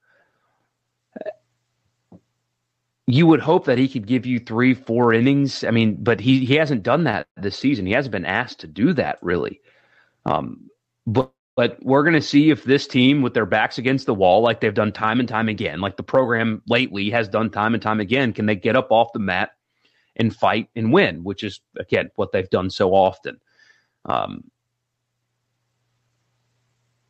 you would hope that he could give you three, four innings. I mean, but he he hasn't done that this season. He hasn't been asked to do that really. Um, but we're going to see if this team, with their backs against the wall, like they've done time and time again, like the program lately has done time and time again, can they get up off the mat and fight and win? Which is again what they've done so often. Um,